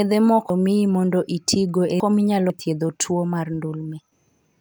yedhe moko minyalo miyi mondo itigo e thiedho tuwo mar ndulme.